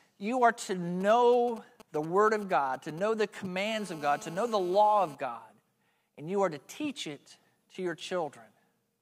you are to know the Word of God, to know the commands of God, to know the law of God, and you are to teach it to your children.